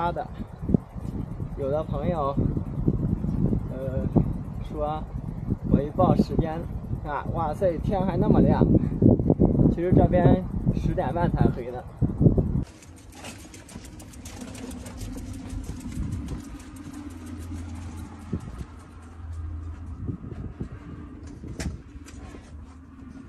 的。有的朋友呃说，我一报时间。啊，哇塞，天还那么亮！其实这边十点半才黑呢。